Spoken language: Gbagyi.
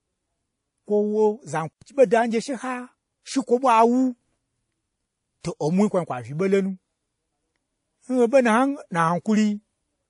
kwo wo zan kwochi ɓoda n gye sheha shi kwoɓwa nwu, to omwui, koin, kwa uyi ɓo lonu, n ho ɓo nnan na hankuri yi,